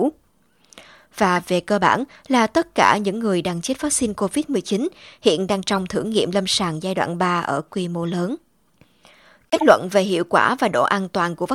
Và về cơ bản là tất cả những người đang chết vaccine COVID-19 hiện đang trong thử nghiệm lâm sàng giai đoạn 3 ở quy mô lớn. luận về hiệu quả và độ an toàn của